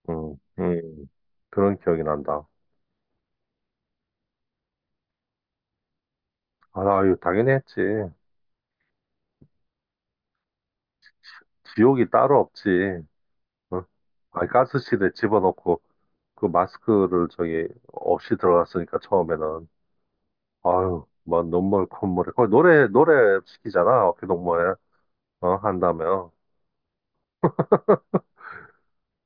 음, 음, 그런 기억이 난다. 아, 유 당연히 했지. 지옥이 따로 없지. 어? 아니, 가스실에 집어넣고 그 마스크를 저기 없이 들어갔으니까 처음에는 아유 뭐 눈물 콧물이 거의 노래 노래 시키잖아 어깨동무에 어 한다며